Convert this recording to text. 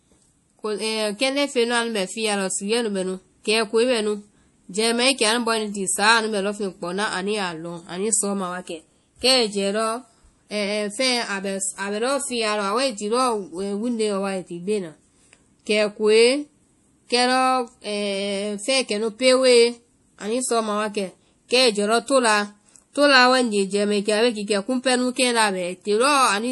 kɛndɛ́ feŋɛ nu anu bɛ fiya lɔ, suɛɛ nu bɛ nu, kɛɛkoe bɛ nu, jɛima a kee anu bɔɛ nu bɛ saɔ anu bɛ lɔŋfeŋ kpao naã anu ya lɔ, anui sɔma wa kɛ. Kɛ ai jɛɛlɔ, feŋɛ a bɛ- a bɛ lɔɔ fiya lɔ, a wae ti lɔɔ wundee yɔ wa ai ti bee na. Kɛkoe, kɛ lɔ feŋ kɛnu pewoe, anui sɔma wa kɛ, kɛ ai jɛɛ lɔ toláa, toláa waigee jɛima a kee a be kiɛ, kumu pɛɛ nuu keŋɛ laa bɛ, ai ti lɔɔ, anuĩ